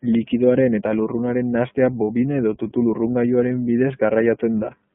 Likidoaren eta lurrunaren nahastea bobina- edo tutu-lurrungailuen bidez garraiatzen da.